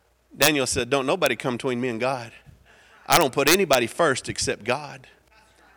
Daniel said, Don't nobody come between me and God. I don't put anybody first except God.